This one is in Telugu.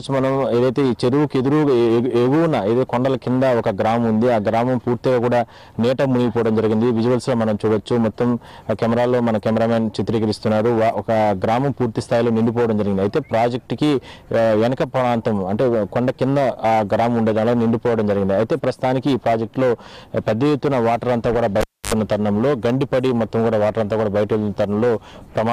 మనం ఏదైతే ఈ చెరువుకి ఎదురు ఎగువన ఏదో కొండల కింద ఒక గ్రామం ఉంది ఆ గ్రామం పూర్తిగా కూడా నేట మునిగిపోవడం జరిగింది లో మనం చూడొచ్చు మొత్తం కెమెరాల్లో మన కెమెరామెన్ చిత్రీకరిస్తున్నారు ఒక గ్రామం పూర్తి స్థాయిలో నిండిపోవడం జరిగింది అయితే కి వెనక ప్రాంతం అంటే కొండ కింద ఆ గ్రామం ఉండేదానిలో నిండిపోవడం జరిగింది అయితే ప్రస్తుతానికి ఈ లో పెద్ద ఎత్తున వాటర్ అంతా కూడా బయట వెళ్తున్న తరుణంలో గండిపడి మొత్తం కూడా వాటర్ అంతా కూడా బయట వెళ్తున్న తరుణంలో